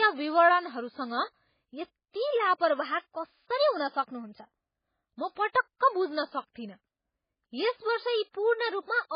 विवरणहरूसँग यति लापर्बाह कसरी हुन सक्नुहुन्छ, म पटक्क बुझ्न सक्तिनँ। यस वर्ष यी पूर्ण रूपमा